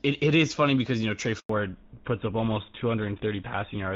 it, it is funny because you know Tre Ford puts up almost 230 passing yards,